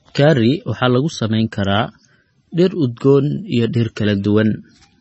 Curry waxaa lagu samayn karaa dhir udgoon iyo dhir kala duwan.